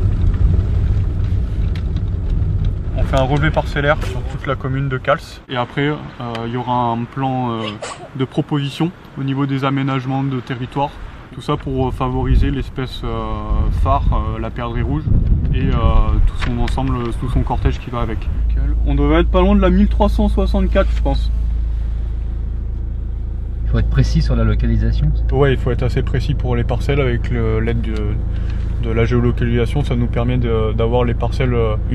On fait un relevé parcellaire sur toute la commune de Cals et après euh, il y aura un plan euh, de proposition au niveau des aménagements de territoire. Tout ça pour euh, favoriser l'espèce phare, la perdrix rouge et tout son ensemble, tout son cortège qui va avec. On devrait être pas loin de la 1364 je pense être précis sur la localisation Ouais, il faut être assez précis pour les parcelles avec l'aide de, la géolocalisation. Ça nous permet d'avoir les parcelles euh,